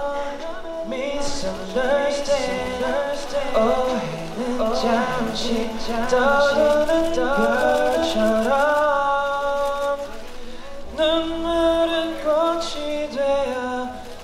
Oh, misunderstand 오해는 잠시 떠도는 별처럼 눈물은 꽃이 되어